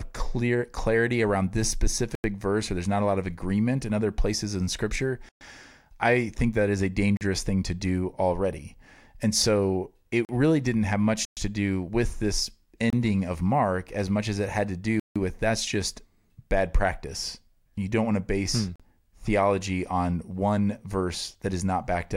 of clear clarity around this specific verse or there's not a lot of agreement in other places in scripture I think that is a dangerous thing to do already. And so it really didn't have much to do with this ending of Mark as much as it had to do with that's just bad practice. You don't want to base hmm. theology on one verse that is not backed